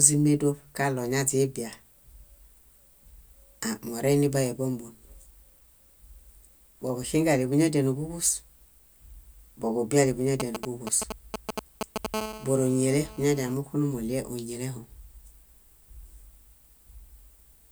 édoṗ kaɭo ñaźibia, ãɂ moreiniḃaeb bámbon. Boḃuxingali búñadianiḃuġus, boḃubiali búñadianiḃuġus, bóroñele muñadianuxunumuɭie óñelehom.